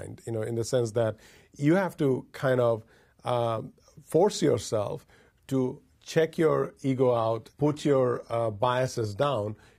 you know in the sense that you have to kind of um, force yourself to check your ego out put your uh, biases down